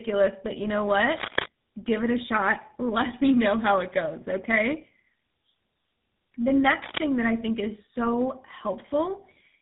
ridiculous, but you know what? Give it a shot. Let me know how it goes, okay? The next thing that I think is so helpful